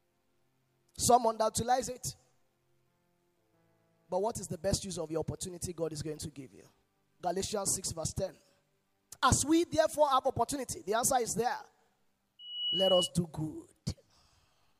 Some underutilize it. But what is the best use of your opportunity God is going to give you? Galatians 6, verse 10. As we therefore have opportunity, the answer is there. Let us do good.